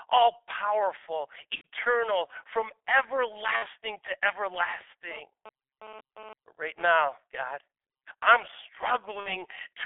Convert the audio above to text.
all powerful, eternal, from everlasting to everlasting. But right now, God, I'm struggling